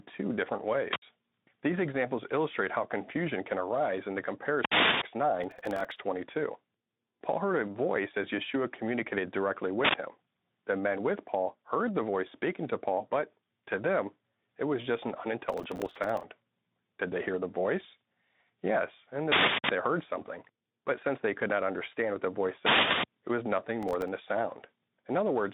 two different ways. These examples illustrate how confusion can arise in the comparison of Acts 9 and Acts 22. Paul heard a voice as Yeshua communicated directly with him. The men with Paul heard the voice speaking to Paul, but to them, it was just an unintelligible sound. Did they hear the voice? Yes, in the sense that they heard something, but since they could not understand what the voice said, it was nothing more than a sound. In other words,